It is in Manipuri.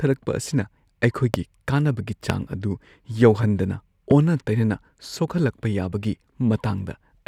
ꯍꯟꯊꯔꯛꯄ ꯑꯁꯤꯅ ꯑꯩꯈꯣꯏꯒꯤ ꯀꯥꯟꯅꯕꯒꯤ ꯆꯥꯡ ꯑꯗꯨ ꯌꯧꯍꯟꯗꯅ ꯑꯣꯅ-ꯇꯩꯅꯅ ꯁꯣꯛꯍꯜꯂꯛꯄ ꯌꯥꯕꯒꯤ ꯃꯇꯥꯡꯗ